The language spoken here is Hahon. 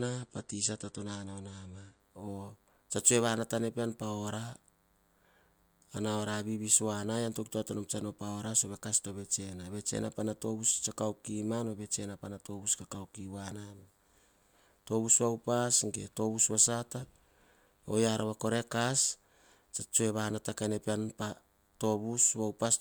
ena pa ti sata. Ka tsoe vanata ene pean po ora pana ora vivis voa. Ean tsa kita op sove to vets ena. Vet ena pana tovus tsa kaukima. Tivus na upe ge tovus vasata. Oyia roya kora ekas tsa tsoe kaenapian pa tovus vasata